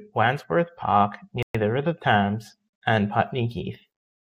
Wandsworth Park near the River Thames and Putney Heath.